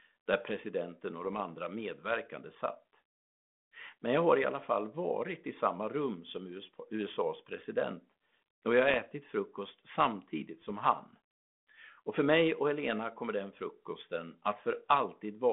där presidenten och de andra medverkande satt. Men jag har i alla fall varit i samma rum som USAs president och jag har ätit frukost samtidigt som han. Och för mig och Helena kommer den frukosten att för alltid